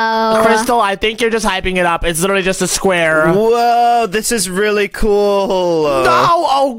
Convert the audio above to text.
Crystal, I think you're just hyping it up. It's literally just a square. Whoa, this is really cool. No, oh